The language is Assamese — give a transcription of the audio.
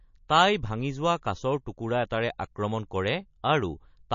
তাই ভাঙি যোৱা কাঁচৰ টুকুৰা এটাৰে আক্ৰমণ কৰে,